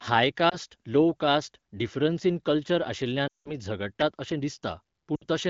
High caste low caste, difference in culture आशिल्ल्यान झगडटात अशें दिसता. पूण तशें